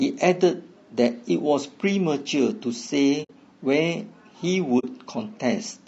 he add that it was premature to say where he would contest